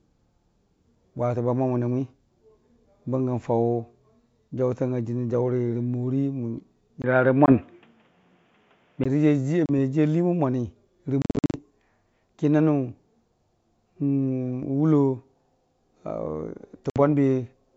bwatə bamwa məna n'mwi bəngə n'faʊ jaʊtang a jənii jaʊri rə morii nyərarə mwan merəjii aliimən mwani rə morii, ki nanʊ n'wulo təbwanbi